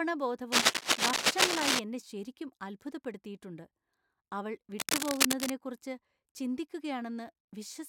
അർപ്പണബോധവും വർഷങ്ങളായി എന്നെ ശരിക്കും അത്ഭുതപ്പെടുത്തിയിട്ടുണ്ട് ; അവൾ വിട്ടുപോകുന്നതിനെക്കുറിച്ച് ചിന്തിക്കുകയാണെന്ന് വിശ്വസിക്കാൻ